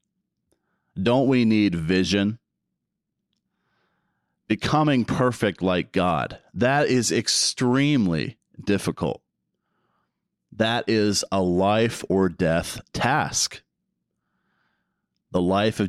Don't we need vision? Becoming perfect like God, that is extremely difficult. That is a life or death task. The life of